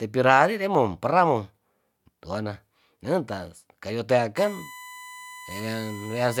motepira' re mom pira mo tuana nenta kayo' teaken ean wean